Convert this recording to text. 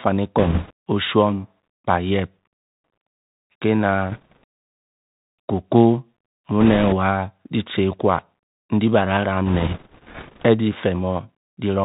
o chwon ba yip ke'na cocoamu' neh wa' dyke e-kwa ndyi ba'da ram né e dyi fem-o dyi rong